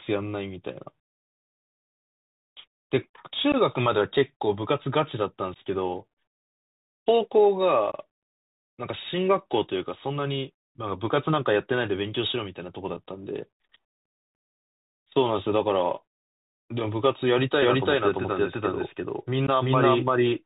やんないみたいな。で、中学までは結構部活ガチだったんですけど、高校が、なんか進学校というか、そんなに、なんか部活なんかやってないで勉強しろみたいなとこだったんで、そうなんですよ。だから、でも部活やりたいなと思ってやってたんですけど、みんなあんまり